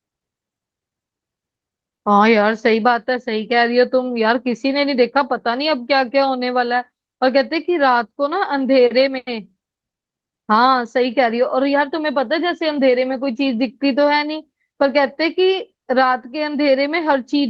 हाँ यार सही बात है सही कह रही हो तुम यार किसी ने नहीं देखा पता नहीं अब क्या क्या होने वाला है और कहते कि रात को ना अंधेरे में हाँ सही कह रही हो और यार तुम्हें पता है जैसे अंधेरे में कोई चीज दिखती तो है नहीं पर कहते हैं कि रात के अंधेरे में हर चीज